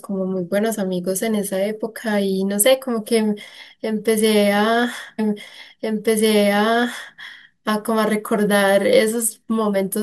como muy buenos amigos en esa época y no sé, como que em- empecé a, a como a recordar esos momentos